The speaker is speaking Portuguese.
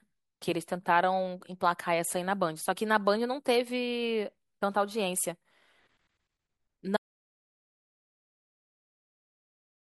Que eles tentaram emplacar essa aí na Band. Só que na Band não teve tanta audiência. Não,